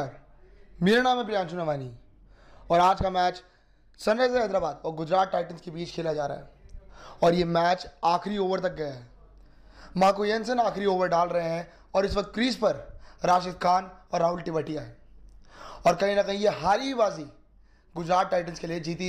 मेरा नाम है प्रियांशु नवानी और आज का मैच सनराइजर हैदराबाद और गुजरात टाइटन्स के बीच खेला जा रहा है और ये मैच आखिरी ओवर तक गया है माको येनसन आखिरी ओवर डाल रहे हैं और इस वक्त क्रीज पर राशिद खान और राहुल टिवटिया है और कहीं ना कहीं ये हारी बाजी गुजरात टाइटन्स के लिए जीती